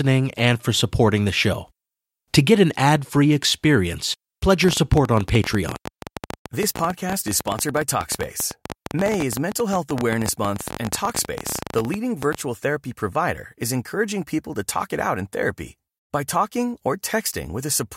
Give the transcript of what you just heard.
listening and for supporting the show. To get an ad free experience, pledge your support on Patreon. This podcast is sponsored by Talkspace. May is Mental Health Awareness Month, and Talkspace, the leading virtual therapy provider, is encouraging people to talk it out in therapy by talking or texting with a